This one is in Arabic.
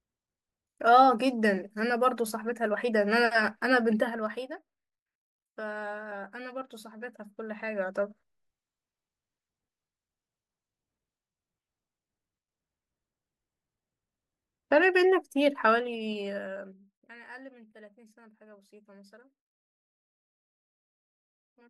اه جدا انا برضو صاحبتها الوحيدة ان انا انا بنتها الوحيدة فأنا برضو صاحبتها في كل حاجة طب فرق بينا كتير حوالي آه، يعني أقل من 30 سنة بحاجة بسيطة مثلا مم،